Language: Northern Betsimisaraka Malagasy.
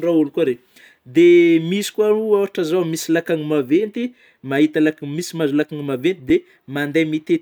ôlô koa regny, de misy koa ôhatry zao misy lakana maventy mahita, laka-misy mahazo lakana maventy de mandeha mitety